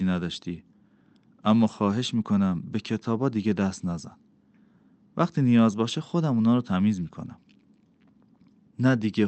نداشتی اما خواهش میکنم به کتابا دیگه دست نزن وقتی نیاز باشه خودم اونا رو تمیز میکنم نه دیگه